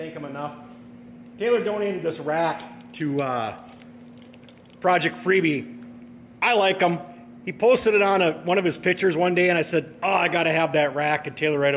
thank him enough. Taylor donated this rack to uh, Project Freebie. I like him. He posted it on a, one of his pictures one day, and I said, "Oh, I got to have that rack." And Taylor right